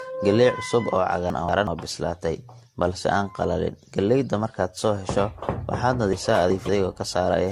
galley cusub, oo cagaaran ama bislaatay, balse aan qalalin. Galleeyda markaad soo hesho, waxaad nadiifisaa adigoo ka saarayaa